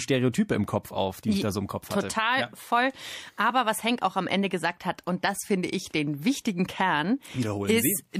Stereotype im Kopf auf, die ich da so im Kopf hatte. Total ja. voll. Aber was Hank auch am Ende gesagt hat, und das finde ich den wichtigen Kern, Wiederholen ist Sie.